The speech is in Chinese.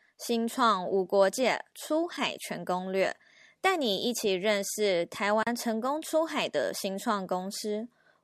新创无国界出海全攻略，带你一起认识台湾成功出海的新创公司。